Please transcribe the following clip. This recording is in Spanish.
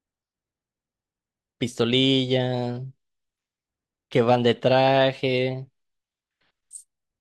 pistolilla. que van de traje,